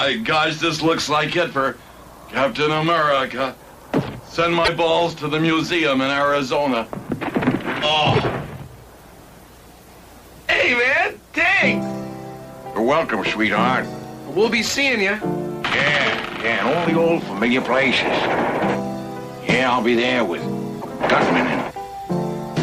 my gosh, this looks like it for Captain America. Send my balls to the museum in Arizona. Oh. Hey, man, thanks. You're welcome, sweetheart. We'll be seeing you. Yeah, yeah, all the old familiar places. Yeah, I'll be there with Gutman and